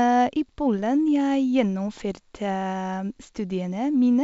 I Polen jeg gjennomførte studiene mine.